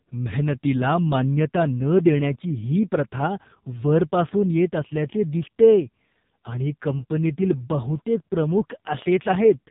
मेहनतीला मान्यता न देण्याची ही प्रथा वरपासून येत असल्याचे दिसतेय आणि कंपनीतील बहुतेक प्रमुख असेच आहेत.